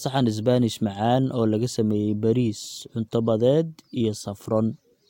saxan Isbaanish macaan oo laga sameeyay bariis, cunto badeed iyo saffron.